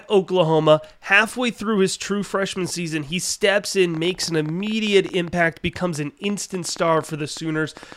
Oklahoma. Halfway through his true freshman season, he steps in, makes an immediate impact, becomes an instant star for the Sooners.